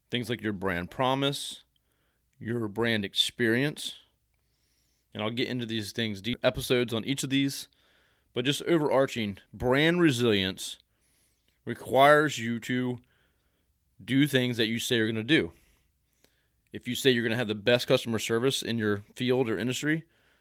things like your brand promise, your brand experience. And I'll get into these things detail. episodes on each of these, but just overarching brand resilience requires you to do things that you say you're going to do. If you say you're going to have the best customer service in your field or industry,